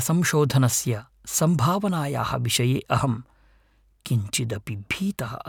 विपण्यसंशोधनस्य सम्भावनायाः विषये अहं किञ्चिदपि भीतः